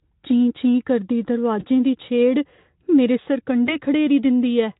चीं चीं करदी दरोआजें दी छेड़ मेरे सरकंडे खड़ेरी दिंदी ऐ।